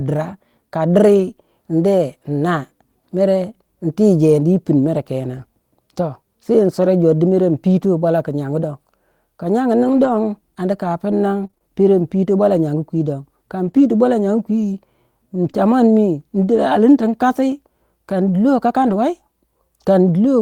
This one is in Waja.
dira, ka diri in de in naa mere in ti jendi yi pinu mere kenan to sei in suwa jor di in pituwe bwalau ki nyangu don, ka nyangu ningi don ana kapun nan pero in pito bwala nyangu in cha muon mi in dilo ali ti in nkasi ka in dilo kakandi wei ka in dilo